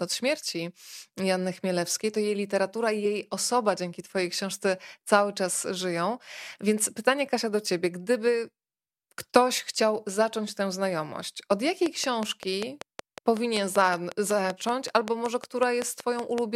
od śmierci Janny Chmielewskiej, to jej literatura i jej osoba dzięki Twojej książce cały czas żyją. Więc pytanie, pytanie, Kasia, do ciebie. Gdyby ktoś chciał zacząć tę znajomość, od jakiej książki powinien za, zacząć, albo może która jest twoją ulubioną